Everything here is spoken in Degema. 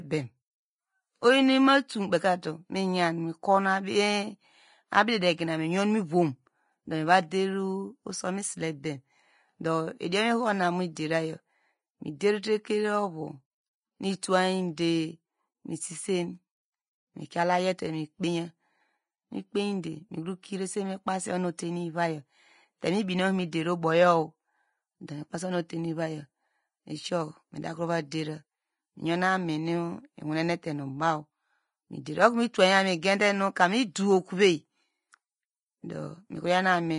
oyi imu atum kpeika tu miyam mikon abidedegina miyon mivom do miva der idiom ihoho na muderayo uder te ekrovo nu ituwande me sise, mijalayete, mikpeya mikopeide, mikro kpase oyor nu otenuivayor, tenu mibinu komumidero obuyo do mi kpuse onutenu ivayor do mi dakrova dera maminu iwonete nu baw midira okuno mitowaya omegende kam idow okuve, do mi yaw nu amiin